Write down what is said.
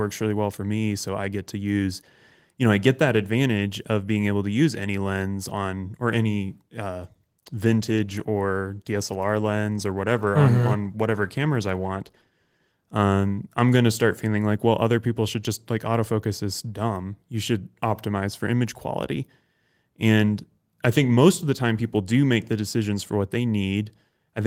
works really well for me. So I get to use, you know, I get that advantage of being able to use any lens on or any uh, vintage or DSLR lens or whatever mm-hmm. on, on whatever cameras I want. Um, I'm going to start feeling like, well, other people should just like autofocus is dumb. You should optimize for image quality. And I think most of the time people do make the decisions for what they need I